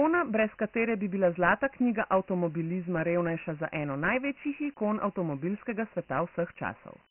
ikona brez katere bi bila zlata knjiga avtomobilizma revnejša za eno največjih ikon avtomobilskega sveta vseh časov.